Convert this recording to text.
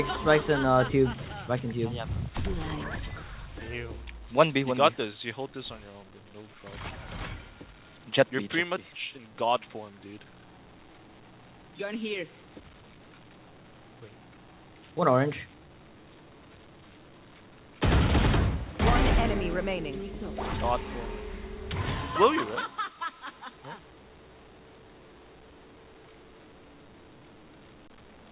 spikes in uh, tube. Spike in tube. Yep. One B, you one got B. this. You hold this on your own, bro. No problem. Jett You're B, pretty jet much B. in god form, dude. Gun here. Wait, one orange. One enemy remaining. God Blow you, right?